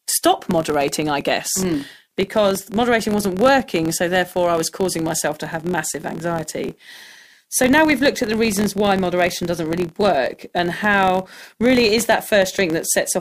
stop moderating, I guess, mm. because moderating wasn't working. So therefore, I was causing myself to have massive anxiety. So now we've looked at the reasons why moderation doesn't really work and how really it is that first drink that sets